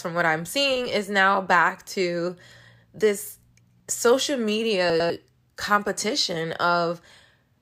from what I'm seeing is now back to this social media competition of,